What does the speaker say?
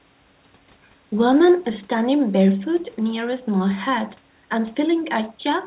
Woman standing barefoot near a small hut and filling a jug